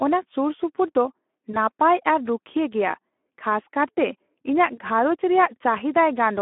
ᱚᱱᱟ ᱥᱩᱨᱼᱥᱩᱯᱩᱨ ᱫᱚ ᱱᱟᱯᱟᱭ ᱟᱨ ᱨᱩᱠᱷᱤᱭᱟᱹ ᱜᱮᱭᱟ , ᱠᱷᱟᱥ ᱠᱟᱨᱛᱮ ᱤᱧᱟᱹᱜ ᱜᱷᱟᱸᱨᱚᱡᱽ ᱨᱮᱭᱟᱜ ᱪᱟᱹᱦᱤᱫᱟᱭ ᱜᱟᱱᱰᱳᱱᱟ